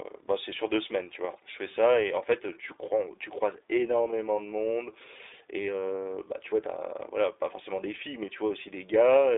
bah, c'est sur deux semaines, tu vois. Je fais ça et en fait, tu, crois, tu croises énormément de monde. Et euh, bah, tu vois, t'as, voilà, pas forcément des filles, mais tu vois aussi des gars,